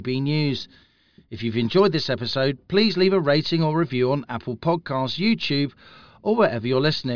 News. If you've enjoyed this episode, please leave a rating or review on Apple Podcasts, YouTube, or wherever you're listening.